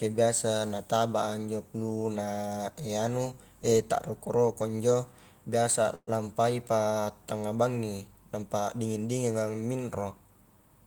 biasa nakke nataba a injo nula anu ta roko-roko injo biasa lampaipa tanga bangngi nampa dingin-dinginga minro